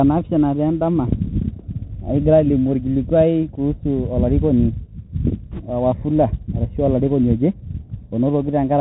naapishana taa en`dama ekigira aalimu orkilikwai kuhusu olarikoni o wafula arashu olarikoni oje onotoki tenkaraki